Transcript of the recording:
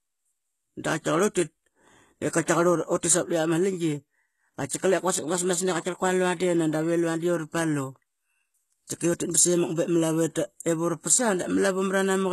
da qatkiaqarl utit I qatkiaqarl utit savat lua ma slingi. Qatkiqa lep quasik masmas na tkiaqarl qua lua de nan dave lua di ura palu tkiqa utit be semak bu ra pasa dap ma lavu maranamaq